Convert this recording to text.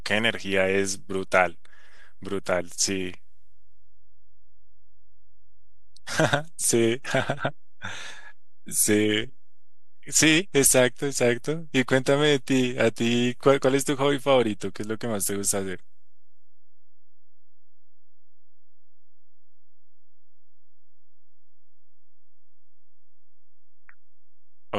de energía es brutal, brutal, sí, sí, sí, sí, exacto, exacto. Y cuéntame de ti, a ti, ¿cuál, cuál es tu hobby favorito? ¿Qué es lo que más te gusta hacer?